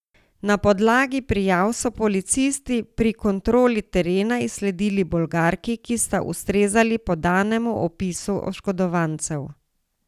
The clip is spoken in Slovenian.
Na podlagi prijav so policisti pri kontroli terena izsledili Bolgarki, ki sta ustrezali podanemu opisu oškodovancev.